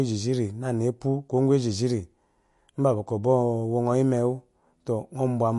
ejijiri ko ngɔ fya yi epu kuwo ngu ejijiri mba bwɔkwɔ obo wungɔ yi mewu.